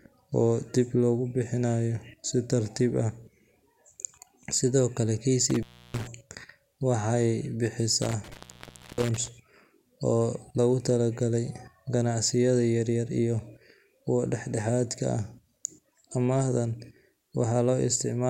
taleefanka gacanta. Ganacsiyada yaryar iyo kuwa waaweynba waxay u adeegsadaan mobile payments in